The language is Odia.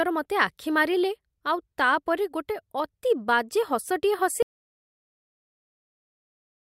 ମତେ ଆଖିମାରିଲେ, ଆଉ ତା'ପରେ ଗୋଟେ ଅତି ବାଜେ ହସଟିଏ ହସି